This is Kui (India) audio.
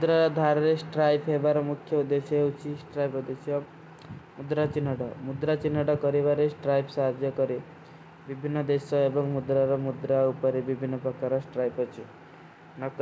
ମୁଦ୍ରାର ଧାରରେ ସ୍ଟ୍ରାଇଫ ହେବାର ମୁଖ୍ଯ ଉଦେଶେ ଉଚୀ ସ୍ଟ୍ରାଇଫ ଉଦେଶେ ଆପ। ମୁଦ୍ରାଚିନଡା, ମୁଦ୍ରାଚିନଡା କରୀବାରେ ସ୍ଟ୍ରାଇଫ ସାର୍ଜେ କରେଂ। ଵିବିନା ଦେଶା ଏବଂଗ ମୁଦ୍ରାର ମୁଦ୍ରା ଉପରେ ଵିବିନା ପକାରା ସ୍ଟ୍ରାଇଫ ଆଚୁ। ନକଲୀ